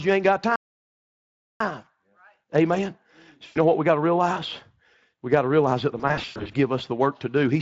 you ain't got time. Amen. So know what we got to realize? We got to realize that the Master has give us the work to do. He